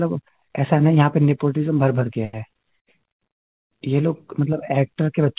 मतलब ऐसा है ना यहाँ पे नेपोटिज्म भर भर के है ये लोग मतलब एक्टर के बच्चों